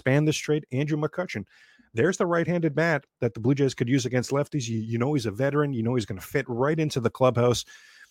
expand this trade, Andrew McCutchen. There's the right-handed bat that the Blue Jays could use against lefties. You, you know he's a veteran. You know he's going to fit right into the clubhouse.